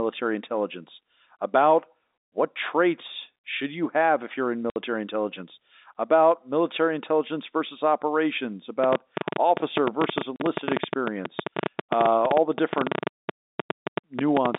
military intelligence, about what traits should you have if you're in military intelligence, about military intelligence versus operations, about officer versus enlisted experience, uh, all the different nuances